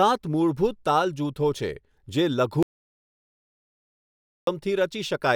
સાત મૂળભૂત તાલ જૂથો છે જે લઘુ, અનુધૃતમથી રચી શકાય